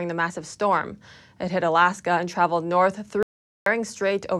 the massive storm. It hit Alaska and traveled north through Bering Strait over